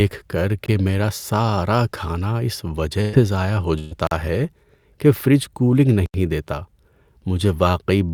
دیکھ کر کہ میرا سارا کھانا اس وجہ سے ضائع ہو جاتا ہے کہ فریج کولنگ نہیں دیتا، مجھے واقعی